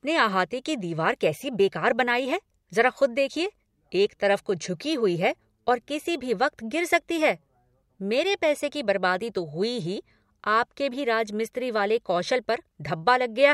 अहाते की दीवार कैसी बेकार बनाई है, ज़रा खुद देखिए एक तरफ को झुकी हुई है और किसी भी वक़्त गिर सकती है। मेरे पैसे की बर्बादी तो हुई ही, आपके भी राजमिस्त्री वाले कौशल पर धब्बा लग गया